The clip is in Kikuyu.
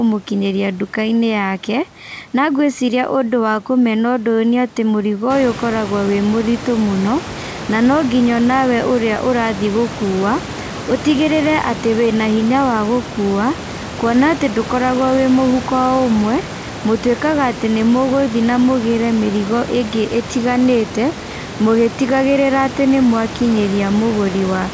nĩmakũmũkinyĩria ndukainĩ yake, na ngwĩciria ũndũ wa kũmena ũndũ ũyũ nĩatĩ mũrigo ũyũ ũkoragwo wĩ mũritũ mũno, na nonginya onawe ũrĩa ũrathi gũkua, ũtigĩrĩre atĩ wĩna hinya wa gũkua, kuona atĩ ndũkoragwo wĩ mũhuko ũmwe, mũtuĩkaga atĩ nĩmũgũthi namũgĩre mĩrigo ĩngĩ ĩtiganĩte, mũgĩtigagĩrĩra atĩ nĩmwakinyĩria mũguri wa